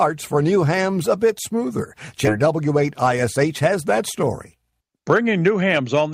starts for new hams a bit smoother. Jack W8ISH, has that story. Bringing new hams on